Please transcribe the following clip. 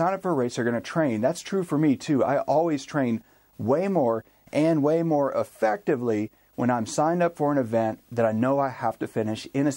up for a race, they're going to train. That's true for me too. I always train way more and way more effectively when I'm signed up for an event that I know I have to finish in a